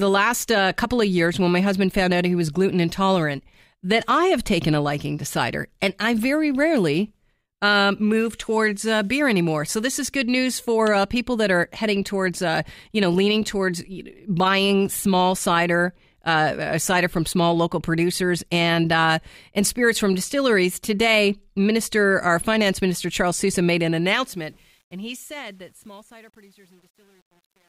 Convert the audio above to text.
the last uh, couple of years when my husband found out he was gluten intolerant that I have taken a liking to cider, and I very rarely uh, move towards uh, beer anymore. So this is good news for uh, people that are heading towards, uh, you know, leaning towards buying small cider, uh, uh, cider from small local producers, and and spirits from distilleries. Today, Minister, our Finance Minister Charles Sousa made an announcement, and he said that small cider producers and distilleries will share